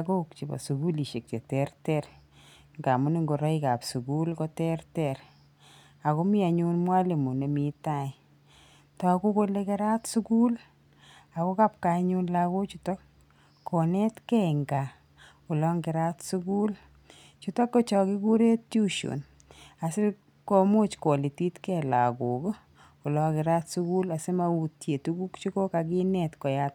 lagok chepo sukulishek cheterter nka amun ngoroikap sukul koterter, ako mi anyun mwalimo nemi tai . Toku kole kerat sukul ako anyun lakochuto konetkei eng kaa olokerat sukul. chutok ko chokikure tuition Asikomuch kolititkei lagok olokerat sukul asimoutye tuguk chekokakikinet koyatat